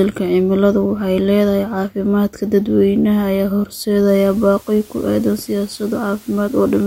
cimiladu ku leedahay caafimaadka dadweynaha ayaa horseedaya baaqyo ku aaddan siyaasado caafimaad oo